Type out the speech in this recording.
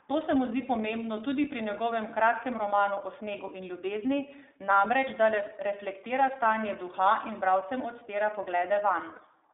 To se mu zdi pomembno tudi pri njegovem Kratkem romanu o snegu in ljubezni, namreč da reflektira stanje duha in bralcem odstira poglede vanj.